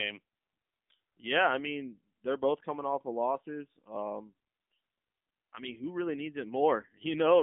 game. Yeah, I mean they're both coming off of losses. Um, I mean, who really needs it more? You know,